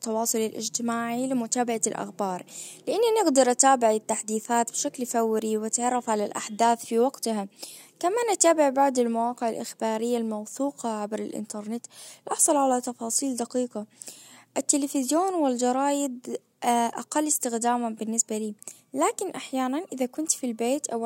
التواصل الاجتماعي لمتابعة الاخبار. لاني اقدر اتابع التحديثات بشكل فوري واتعرف على الاحداث في وقتها. كمان اتابع بعض المواقع الاخبارية الموثوقة عبر الانترنت. احصل على تفاصيل دقيقة. التلفزيون والجرايد اقل استخدامًا بالنسبة لي. لكن احيانا اذا كنت في البيت او